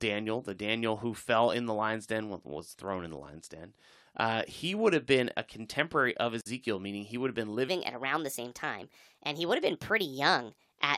Daniel, the Daniel who fell in the lion's den, was thrown in the lion's den, uh, he would have been a contemporary of Ezekiel, meaning he would have been living at around the same time. And he would have been pretty young at